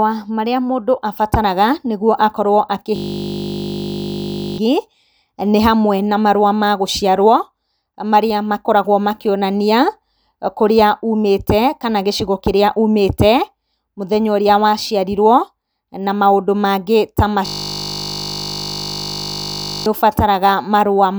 marĩa mũndũ abataraga nĩguo akorwo akĩhingũra bengi, nĩ hamwe na marũa ma gũciarwo marĩa makoragwo makĩonania kũrĩa ũmĩte, kana gĩcigo kĩrĩa umĩte, mũthenya ũrĩa waciarirwo na maũndũ mangĩ ta macio. ũbataraga marũa